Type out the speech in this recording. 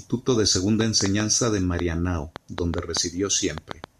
Instituto de Segunda Enseñanza de Marianao, donde residió siempre.